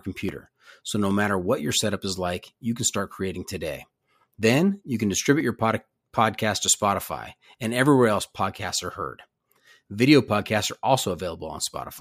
computer. So no matter what your setup is like, you can start creating today. Then you can distribute your pod- podcast to Spotify and everywhere else podcasts are heard. Video podcasts are also available on Spotify.